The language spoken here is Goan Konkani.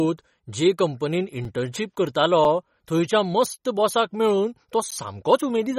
पूत जे कंपनींत इंटर्नशीप करतालो थंयच्या मस्त बॉसाक मेळून तो सामकोच उमेदी